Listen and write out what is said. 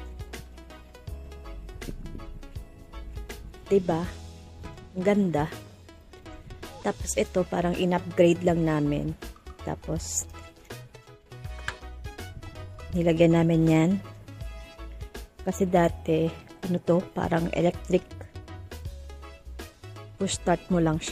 Diba? Diba? ganda. Tapos ito parang in-upgrade lang namin. Tapos nilagyan namin yan. Kasi dati, ano to, parang electric push start mo lang siya.